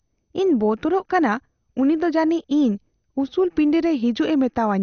᱾ ᱤᱧ ᱵᱚᱛᱚᱨᱚᱜ ᱠᱟᱱᱟ ᱩᱱᱤ ᱫᱚ ᱡᱟᱹᱱᱤᱡ ᱤᱧ ᱩᱥᱩᱞ ᱯᱤᱸᱫᱟᱹ ᱨᱮ ᱦᱤᱡᱩᱜᱼᱮ ᱢᱮᱛᱟᱣᱟᱹᱧᱟ